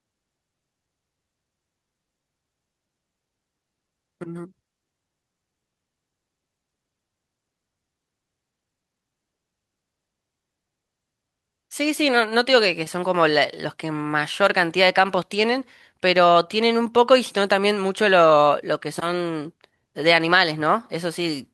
Sí, sí, no, no te digo que, que son como la- los que mayor cantidad de campos tienen, pero tienen un poco y sino también mucho lo, lo que son de animales, ¿no? Eso sí,